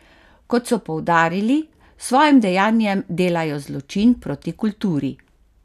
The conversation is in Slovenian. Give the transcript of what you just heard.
Kot so poudarili, s svojim dejanjem delajo zločin proti kulturi.